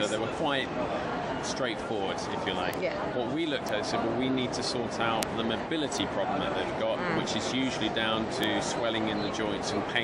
So they were quite straightforward, if you like. Yeah. What we looked at is well, we need to sort out the mobility problem that they've got, mm. which is usually down to swelling in the joints and